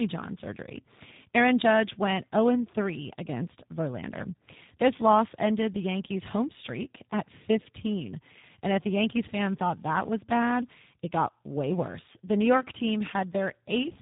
John surgery. Aaron Judge went 0 3 against Verlander. This loss ended the Yankees' home streak at 15. And if the Yankees fan thought that was bad, it got way worse. The New York team had their eighth